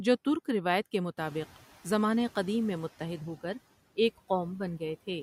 جو ترک روایت کے مطابق زمانہ قدیم میں متٌحد ہو کر ایک قوم بن گئے تھے ۔